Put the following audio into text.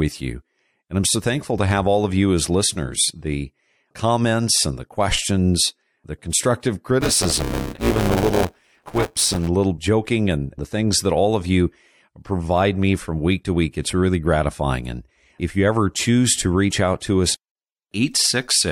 with you. And I'm so thankful to have all of you as listeners, the comments and the questions, the constructive criticism, and even the little quips and little joking and the things that all of you provide me from week to week. It's really gratifying. And if you ever choose to reach out to us, 866